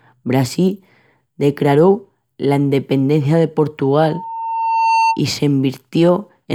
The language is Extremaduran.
Brasil decraró la endependencia de Portugal i s'envirtió